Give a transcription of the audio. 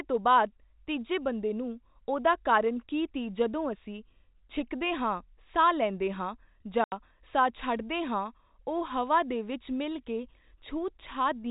ਤੋਂ ਬਾਅਦ ਤੀਜੇ ਬੰਦੇ ਨੂੰ ਉਹਦਾ ਕਾਰਨ ਕੀ ਤੀ ਜਦੋਂ ਅਸੀਂ ਛਿੱਕਦੇ ਹਾਂ ਸਾਹ ਲੈਂਦੇ ਹਾਂ ਜਾਂ ਸਾਹ ਛੱਡਦੇ ਹਾਂ ਉਹ ਹਵਾ ਦੇ ਵਿੱਚ ਮਿਲ ਕੇ ਛੂਤਛਾਤ